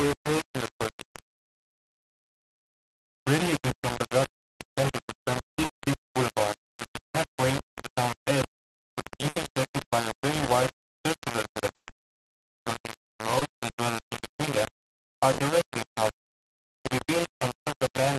recreational purposes. Radiating from the garden city center would span six different boulevards, which at halfway to the town's edge would be intersected by a very wide circular boulevard. Fronting these roads, as well as in between them, are the residence houses, to be built on plots of land